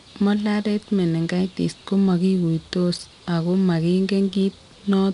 Mollaret meningitis ko makikuitos ako makingen kiit noton